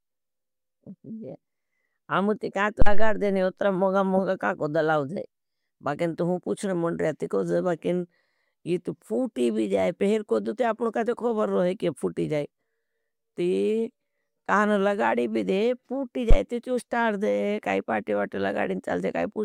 अमु ती खाट लगार देनी उतरा मंगा मंगा का कोड़ा लाउधे। बाकिन तो हुयो पुछड़े मुंडरे तिजड़ो है बाकिन। यी तो फुट्टे भी जाये पेहरीं को तो जो आपड़ो का देखो की फूटीं जायी। ते का ला न गाड़ी भी दे फुट्टी जायी ते स्टार भी दे काये पाटे वाटे लगाड़ींन जा पूछ